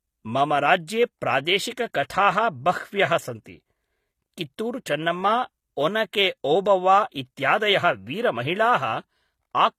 मम राज्ये प्रादेशिककथाः बह्व्यः सन्ति, कित्तूरुचेन्नम्मा ओनके ओबव्वा इत्यादयः वीरमहिलाः